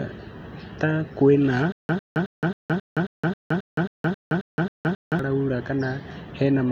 ta kwĩna nĩharaura kana hena